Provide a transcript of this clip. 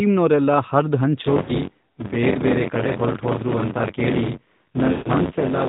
ಟೀಮ್ನೋರೆಲ್ಲ ಹರ್ದ್ಹಂಚೋಗಿ ಬೇರ್ಬೇರೆ ಕಡೆ ಹೊರ್ಟ್ಹೋದ್ರು ಅಂತ ಕೇಳಿ ನಂಗ್ ಮನ್ಸೆಲ್ಲ